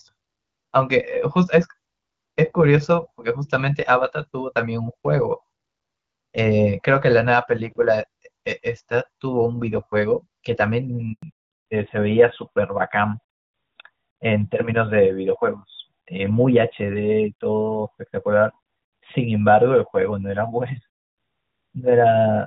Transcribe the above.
Aunque eh, jus- es, es curioso porque justamente Avatar tuvo también un juego. Eh, creo que la nueva película eh, esta tuvo un videojuego que también eh, se veía súper bacán en términos de videojuegos. Eh, muy HD, todo espectacular. Sin embargo, el juego no era bueno, no era,